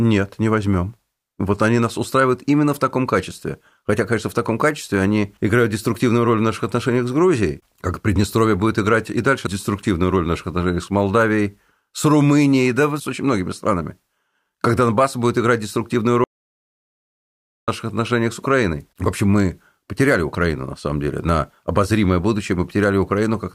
нет, не возьмем. Вот они нас устраивают именно в таком качестве. Хотя, конечно, в таком качестве они играют деструктивную роль в наших отношениях с Грузией, как Приднестровье будет играть и дальше деструктивную роль в наших отношениях с Молдавией, с Румынией, да с очень многими странами. Как Донбасс будет играть деструктивную роль наших отношениях с Украиной. В общем, мы потеряли Украину, на самом деле. На обозримое будущее мы потеряли Украину как